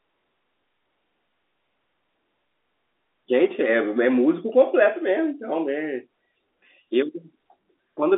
Gente, é, é músico completo mesmo, então, né? Eu, Quando